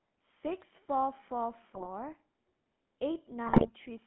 six four four four eight nine three